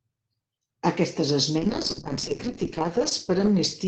Aquestes esmenes van ser criticades per Amnistia